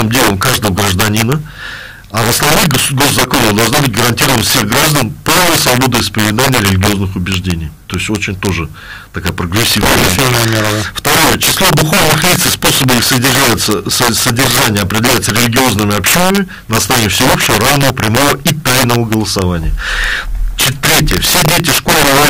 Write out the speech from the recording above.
делом каждого гражданина. А в основных госзаконах должна быть гарантирована всех граждан полная свобода исповедания религиозных убеждений. То есть, очень тоже такая прогрессивная, прогрессивная мера. Да. Второе. Число духовных лиц и способы их содержания определяется религиозными общинами на основании всеобщего, равного, прямого и тайного голосования. Третье. Все дети школьного